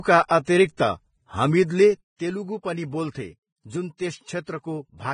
अतिरिक्त, हमिदले तेलुगु पनि बोल्थे, जुन त्यस क्षेत्रको